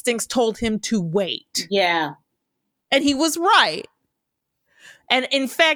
told him to wait. Yeah. And he was right. And in fact,